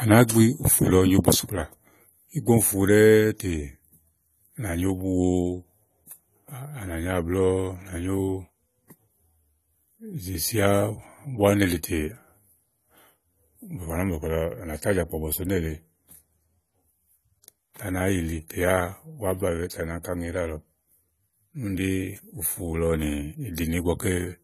Ànà gbi ùfù lɔ nyo bɔ̀sikplà. Ìgbɔ ùni fu ɖɛ̀ɛ̀ tè ànà nyo bùwo à nà nyo àblɔ̀ɔ, à nà nyo ìzèsía búà néle tè à nà ta Jàkpɔ̀bɔ so nélée té à nà yì yili yà wù à bàayu ɖàlɔ tè kàsa à nàáká ŋe ɖàlɔ. Ùni ùfù lɔ ní ɖìnè ígbɔké